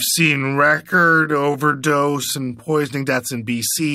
seen record overdose and poisoning deaths in BC,